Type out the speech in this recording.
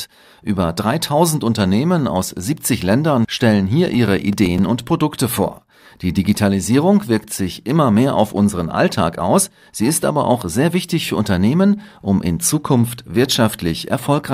Über 3000 Unternehmen aus 70 Ländern stellen hier ihre Ideen und Produkte vor. Die Digitalisierung wirkt sich immer mehr auf unseren Alltag aus, sie ist aber auch sehr wichtig für Unternehmen, um in Zukunft wirtschaftlich erfolgreich